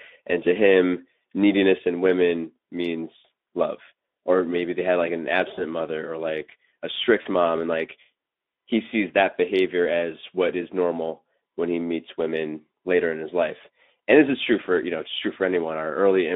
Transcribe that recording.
and to him, neediness in women means love. Or maybe they had like an absent mother or like a strict mom, and like he sees that behavior as what is normal when he meets women later in his life. And this is true for, you know, it's true for anyone. Our early